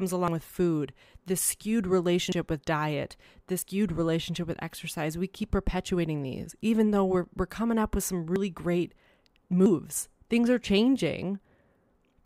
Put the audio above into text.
comes along with food, this skewed relationship with diet, this skewed relationship with exercise, we keep perpetuating these, even though we're, we're coming up with some really great moves. Things are changing,